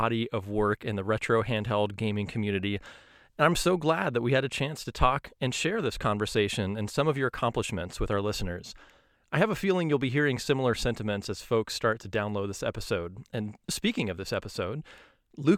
body of work in the retro handheld gaming community. And I'm so glad that we had a chance to talk and share this conversation and some of your accomplishments with our listeners. I have a feeling you'll be hearing similar sentiments as folks start to download this episode. And speaking of this episode, Luca